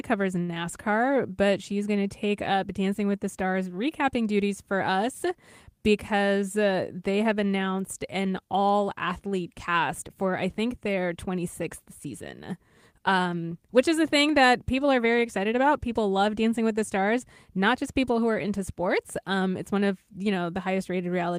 covers NASCAR, but she's going to take up Dancing with the Stars recapping duties for us because uh, they have announced an all athlete cast for, I think, their 26th season um, which is a thing that people are very excited about. People love Dancing with the Stars, not just people who are into sports. Um, it's one of you know the highest rated reality